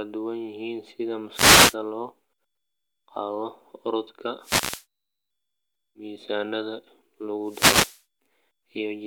duwan yihiin sida miisaanka la qaado, orodka mashiinnada lagu ordo, iyo